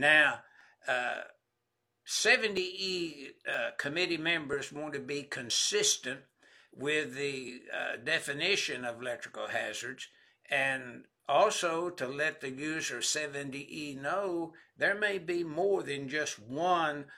Now, uh, 70E uh, committee members want to be consistent with the uh, definition of electrical hazards and also to let the user 70E know there may be more than just one